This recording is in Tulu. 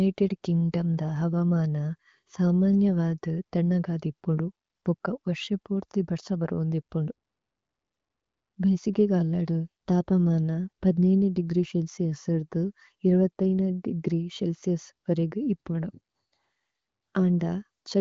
ഉനിതേദ് കിന്ഗ്ദോമ് ദ ഹവമന സാമന്യവാദു ഥനഗദി ഇപുദു। ഭുഖ വസ്യപുര്ഥി ബത്സ ബര്വോന്ദി ഇപുദു। ഭേസിഗേ ഗാലദു തപമന പത്ത് അഞ്ച് ദേഗ്രീ ചേല്ചിഉസ് അര്ധു ഇരുപത് അഞ്ച് ദേഗ്രീ ചേല്ചിഉസ് വരേഗു ഇപുദു। അന്ദ